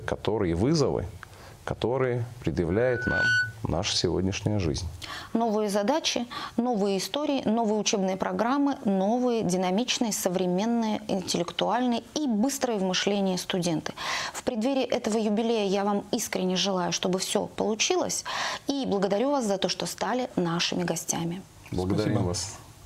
которые вызовы, которые предъявляет нам наша сегодняшняя жизнь. Новые задачи, новые истории, новые учебные программы, новые динамичные, современные, интеллектуальные и быстрые в мышлении студенты. В преддверии этого юбилея я вам искренне желаю, чтобы все получилось и благодарю вас за то, что стали нашими гостями. Благодарю Спасибо. вас.